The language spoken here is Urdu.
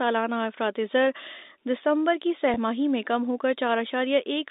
سالانہ افراد زر دسمبر کی سہماہی میں کم ہو کر چار اشاریہ ایک